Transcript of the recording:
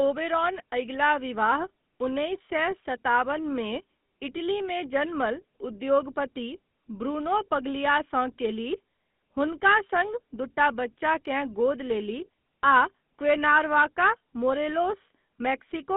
Oberon अगिला विवाह उन्नैस सए सताबन मे इटलीमे जन्मल उद्योगपति ब्रूनो पग्लियासँ कयलीह, हुनका सङ्ग दूटा बच्चाकेँ गोद लेलीह आ क्वेर्नावाका, मोरेलोस, मेक्सिकोमे